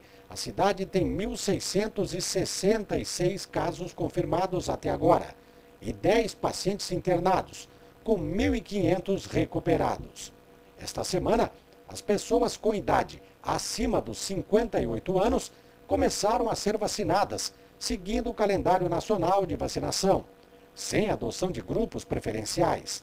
a cidade tem 1.666 casos confirmados até agora e 10 pacientes internados, com 1.500 recuperados. Esta semana, as pessoas com idade acima dos 58 anos começaram a ser vacinadas seguindo o calendário nacional de vacinação, sem adoção de grupos preferenciais.